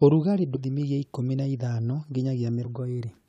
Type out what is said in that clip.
Ũrugarĩ gĩthimi gĩa ikũmi na ithano nginyagia mĩrongo ĩrĩ